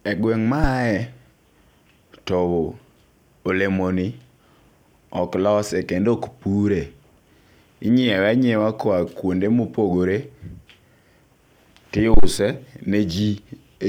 E gweng' ma aaye to olemo ni ok lose kendo ok pure. Inyiewe anyiewa koa kuonde mopogore ,tiuse ne jii